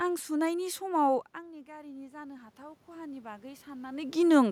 आं सुनायनि समाव आंनि गारिनि जानो हाथाव खहानि बागै सान्नानै गिनो